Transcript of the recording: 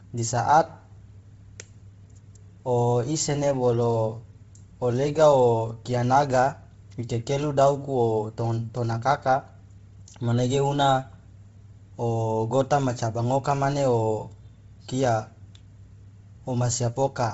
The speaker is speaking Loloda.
di saat oisene bolo olega okianaga ikekelu dauku otonakaka manage una ogato ma cabang oka mane okia oma siap oka